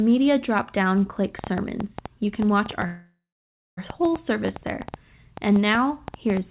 media drop down, click sermons. You can watch our whole service there. And now, here's this week's sermon.